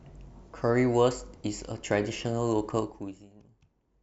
Currywurst IS A Traditional Local Cuisine